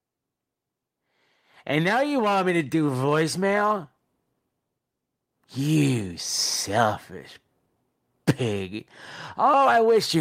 And now you want me to do voicemail? You selfish pig. Oh, I wish you